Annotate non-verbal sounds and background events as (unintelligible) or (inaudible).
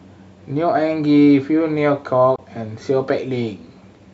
Neo Anngee Phey (unintelligible) Kok and Seow Peck Leng